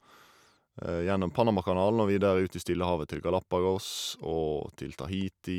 Gjennom Panamakanalen og videre ut i Stillehavet til Galapagos og til Tahiti,